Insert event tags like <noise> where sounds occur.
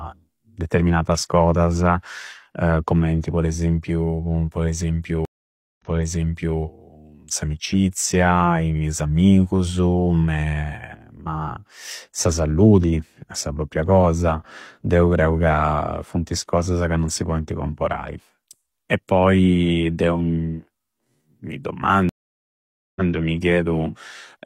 <hesitation> determinatas cosasa, commenti por esempiu, po esempiu, s'amicizia e is ammigusu, me. Ma sa salludi, sa propria cosa. Deu creu ca funtis cosasa ca non si pointi comporai e poi deu mi domandu e chiedu